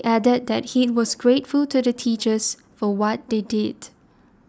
added that he was grateful to the teachers for what they did